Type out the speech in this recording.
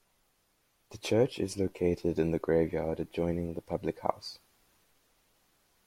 The church is located in the graveyard adjoining the public house.